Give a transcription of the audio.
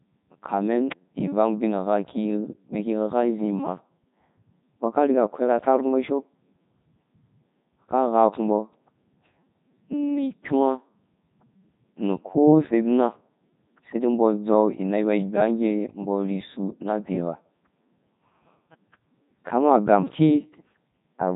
ivang ubinha mɛn ki gha zi maa mbɔ ka rhiga kwer atarh kumbɔ kisho ka ghau kumbɔ ni ikpu nu kosebina sedai mbɔ dzeu mai ba gba ngge rhi su na abii waa koma agam aki